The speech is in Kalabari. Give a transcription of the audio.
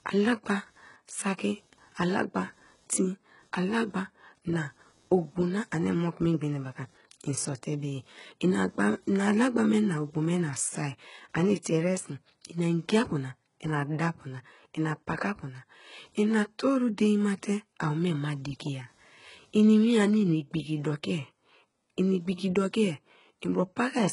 alagba saki alagba tee alagba na ogbona ani moku mingba enebaka in sote bu-ye ani alagba me na ogbo mee na so ani tie eresi ina ngia pu na ina daapuna ina ba kaapuna ina turo dein mate a wome ma dikia inimiye an in igbiki dokia iniigbiki dokia i bro paka